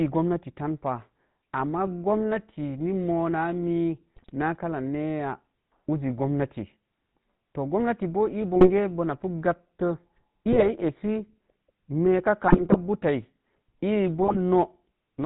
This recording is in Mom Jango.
gomnati tan pa, maz gomnati ni moo namik nə kalla neeya uzi gomnati gomnati boo ii bonge bona pu gaptə, ii ya i esse meeka kampa but tai, ii boo noog,